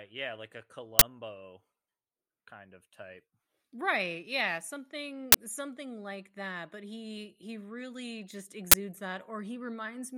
yeah like a columbo kind of type right yeah something something like that but he he really just exudes that or he reminds